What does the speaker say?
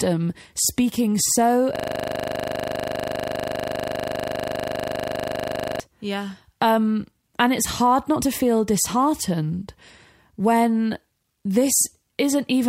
speaking so Yeah. Um, and it's hard not to feel disheartened when this isn't even